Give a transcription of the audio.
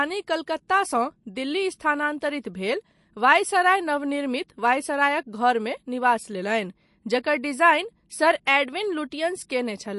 कलकत्तासँ दिल्ली स्थानान्तरित भेल, वायसराय नवनिर्मित वायसरायक घरमे निवास लेलनि, जकर डिजाइन सर एडविन लुटियन्स कयने